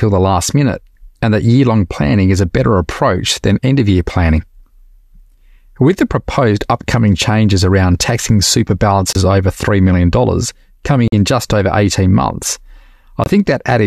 the last minute, and that year long planning is a better approach than end of year planning. With the proposed upcoming changes around taxing super balances over $3 million coming in just over 18 months, I think that adage